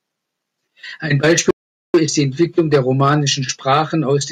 Ein Beispiel ist die Entwicklung der romanischen Sprachen aus